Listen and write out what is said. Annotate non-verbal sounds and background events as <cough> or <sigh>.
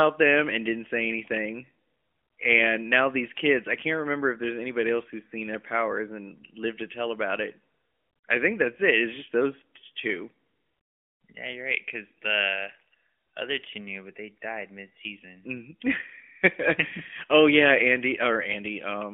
about them and didn't say anything and now these kids i can't remember if there's anybody else who's seen their powers and lived to tell about it i think that's it it's just those two yeah you're right because the other two knew but they died mid-season mm-hmm. <laughs> oh yeah andy or andy um